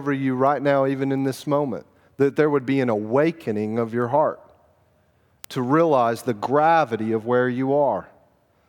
over you right now, even in this moment, that there would be an awakening of your heart to realize the gravity of where you are.